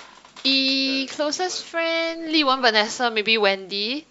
!ee! closest friend Li-wen Vanessa maybe Wendy